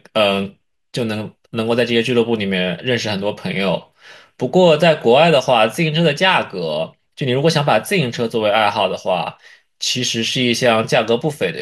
嗯、呃就能能够在这些俱乐部里面认识很多朋友。不过在国外的话，自行车的价格，就你如果想把自行车作为爱好的话，其实是一项价格不菲